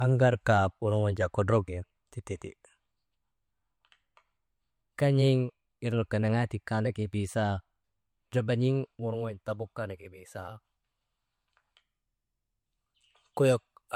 anŋargaa worŋon jaa kodrogin ti tindi, kan̰iŋ irnu ganaŋaatik kaanak wibisaa, draban̰iŋ worŋoonu jaa tabuk kaanak wibiisaa, koyok